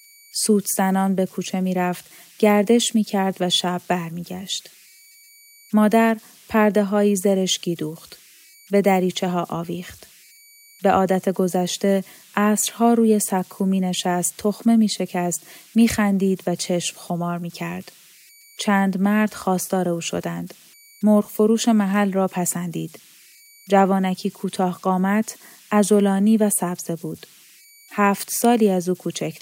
سود زنان به کوچه می رفت، گردش می کرد و شب برمیگشت. مادر پرده های دوخت. به دریچه ها آویخت. به عادت گذشته عصرها روی سکو می نشست، تخمه می شکست، می خندید و چشم خمار می کرد. چند مرد خواستار او شدند. مرغ فروش محل را پسندید. جوانکی کوتاه قامت، عجلانی و سبز بود. هفت سالی از او کوچکتر.